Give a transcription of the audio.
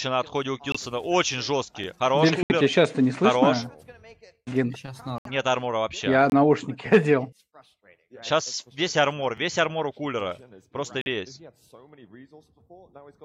на отходе у Килсона очень жесткие. Хорош, Дельфин, тебя сейчас-то не слышно? Хорош. Ген. Сейчас норм. Нет армора вообще. Я наушники одел. Сейчас весь армор, весь армор у кулера. Просто весь.